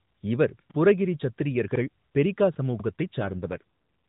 இவர் புரகிாி சத்திரியர்கள் பொிகா சமூகத்தைச் சாா்ந்தவா்.